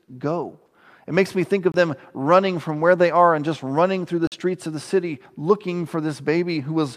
go. It makes me think of them running from where they are and just running through the streets of the city looking for this baby who was